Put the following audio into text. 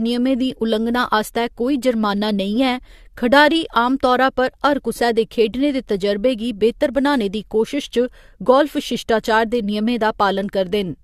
नियमें दी उलंघना आस्तै कोई जर्माना नेईं ऐ, खडारी आमतौरा पर हर कुसै दे खेढने दे तजुर्बे गी बेह्‌तर बनाने दी कोशश च गोल्फ शिश्टाचार दे नियमें दा पालन करदे न।